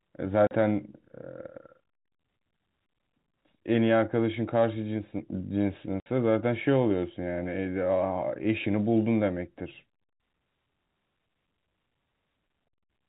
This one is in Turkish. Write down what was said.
E, Zaten e, en iyi arkadaşın karşı cinsin, cinsinse zaten şey oluyorsun yani e, aa, eşini buldun demektir.